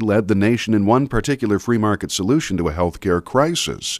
led the nation in one particular free market solution to a healthcare crisis.